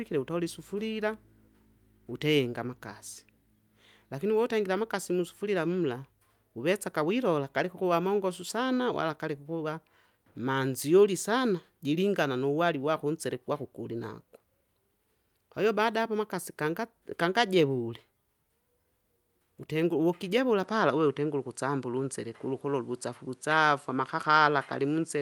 utoli sufulila, utenga magasi. Lakini wotengile magasi msufulila mula, wuvetsaga wilola galihuva mongosu sana wala gali huhuva manzyoli sana, jilingana nu wali waho ntsele gwaho gulina, kwaiyo bada yapo makasi ganga- gangajehule, utengu- ukijehula pala uve utengulu kutsambulu nzele hulu kulolu utsafu- utsafu amahahala gali munzele